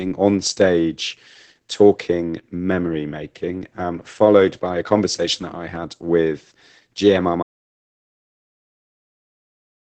on stage talking memory making, um, followed by a conversation that I had with GMR Jones.